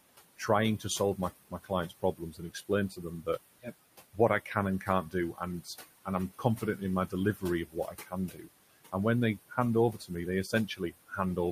trying to solve my my clients' problems and explain to them that. Yep what I can and can't do, and and I'm confident in my delivery of what I can do. And when they hand over to me, they essentially hand over to